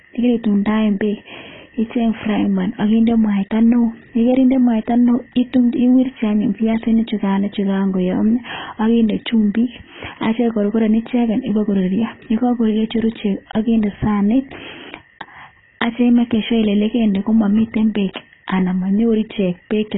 ayekaritumdaen bek ichen frying pan inde mwaita neon iwirchi anyun biasinik chukan chekakoyamio akinde chumbik akikorgoren icheken bakorurio icheru ichek akinde sanit akimeken sure komamiten bek anan manyoru bek